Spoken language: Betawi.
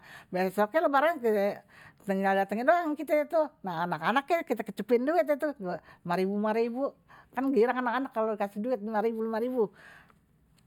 besoknye lebaran kite tinggal dating doang, anak anak kite cecepin duit deh tuh, lima ribu lima ribu kan girang anak anak kalo dikasih duit lima ribu lima ribu.